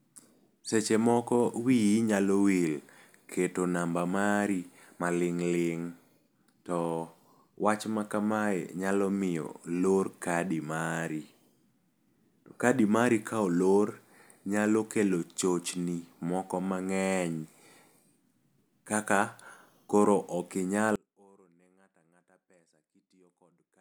Seche moko wiyi nyalo wil keto namba mari maling'ling to wach ma kamae nyalo miyo olor kadi mari. To Kadi mar ka olor nyalo kelo chochni moko mang'eny kaka koro ok inyal